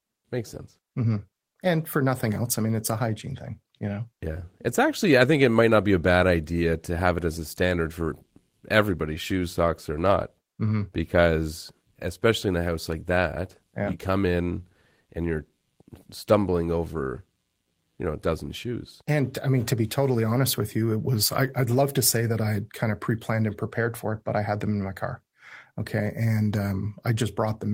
Makes sense. Mm-hmm. And for nothing else, I mean, it's a hygiene thing, you know? Yeah. It's actually, I think it might not be a bad idea to have it as a standard for everybody, shoes, socks, or not. Mm-hmm. Because, especially in a house like that, yeah. you come in and you're stumbling over you know a dozen shoes. And I mean, to be totally honest with you, it was I, would love to say that I had kind of pre-planned and prepared for it, but I had them in my car. Okay, and um, I just brought them